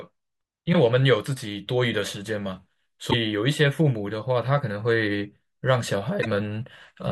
因我们有自己多余的时间嘛，所以有一些父母的话，他可能会让小孩们呃